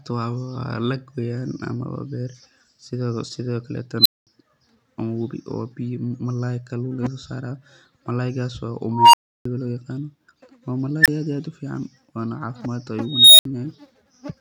waa lak weyaan ama waa beer sido kaletana waa wabi malalay kalun laga sosarayaa , malalaygaso waliba lo yaqano waa malalay aad iyo aad u fican waana cafimaad waye waana yahay.